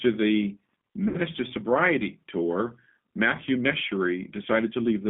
the "Menace to Sobriety" tour, Matthew Meschery decided to leave the